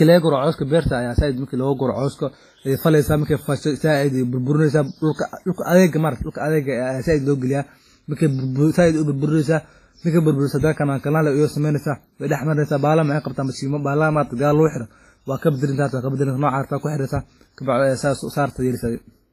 logu guro cawska ayey faleysa ayey burburinesa ,dhulka adega ah maaragte ayaa zaid logaliya ,markey burburiso canal canal ayey u sumenesa hadana bahala waxey qabta mashimo bahalaha maaragte gadal lagu hiro hadad rabto waa kabadalani rabta oo noca rabto kuhiresa kabacdi saa rabta ayaa yelesa adhi.